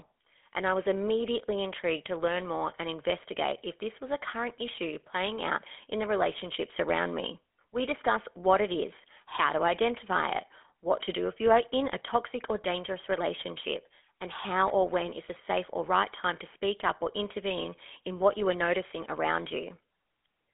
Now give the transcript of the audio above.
And I was immediately intrigued to learn more and investigate if this was a current issue playing out in the relationships around me. We discuss what it is, how to identify it, what to do if you are in a toxic or dangerous relationship, and how or when is the safe or right time to speak up or intervene in what you are noticing around you.